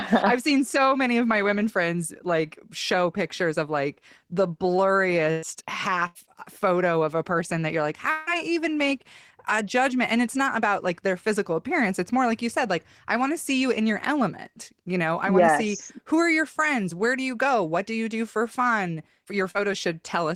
I've, I've, seen so many of my women friends like show pictures of like the blurriest half photo of a person that you're like how i even make a judgment and it's not about like their physical appearance it's more like you said like i want to see you in your element you know i want to yes. see who are your friends where do you go what do you do for fun your photo should tell a